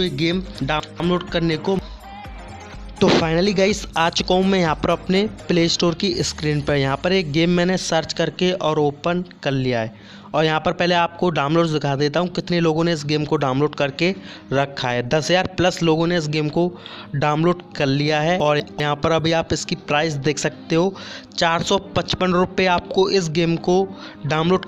ये game download करने को तो फाइनली गाइस आ चुका हूँ मैं यहाँ पर अपने प्ले स्टोर की स्क्रीन पर यहाँ पर एक गेम मैंने सर्च करके और ओपन कर लिया है और यहाँ पर पहले आपको डाउनलोड दिखा देता हूँ कितने लोगों ने इस गेम को डाउनलोड करके रखा है दस हज़ार प्लस लोगों ने इस गेम को डाउनलोड कर लिया है और यहाँ पर अभी आप इसकी प्राइस देख सकते हो चार सौ पचपन रुपये आपको इस गेम को डाउनलोड